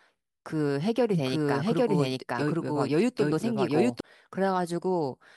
그 해결이 되니까 그리고 여, 막 여윳돈도 생기고 그래가지고